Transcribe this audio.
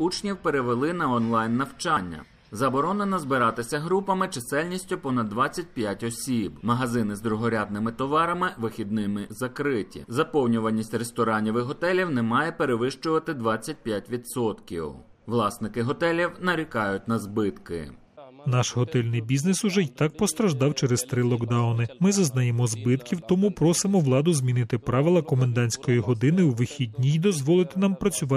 учнів перевели на онлайн навчання. Заборонено збиратися групами чисельністю понад 25 осіб. Магазини з другорядними товарами вихідними закриті. Заповнюваність ресторанів і готелів не має перевищувати 25%. Власники готелів нарікають на збитки. Наш готельний бізнес уже й так постраждав через три локдауни. Ми зазнаємо збитків, тому просимо владу змінити правила комендантської години у вихідні й дозволити нам працювати